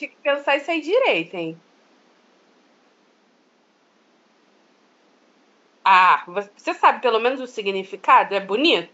tinha que pensar isso aí direito, hein? Ah, você sabe pelo menos o significado? É bonito?